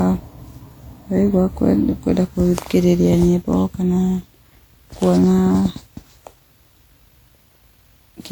waigwa nĩ ũkwenda gũthikĩrĩria nyĩmbo kana kuona